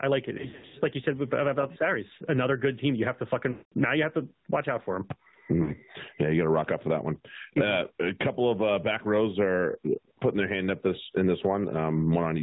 I like it again. Just like you said about the Sarries, another good team. You have to fucking now you have to watch out for them. Mm-hmm. Yeah, you got to rock up for that one. Mm-hmm. Uh, a couple of uh, back rows are putting their hand up this in this one, um, one on